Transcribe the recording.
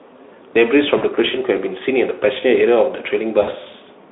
debris from the collision could be seen in the passenger area of the trailing bus